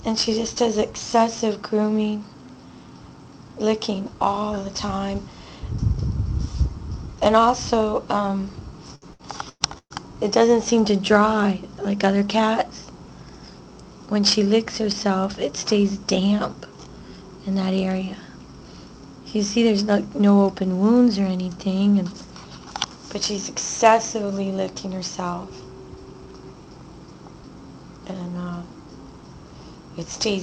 and she just does excessive grooming, licking all the time. And also, um, it doesn't seem to dry like other cats. When she licks herself, it stays damp in that area. You see there's like no open wounds or anything, and, but she's excessively licking herself and uh, it stays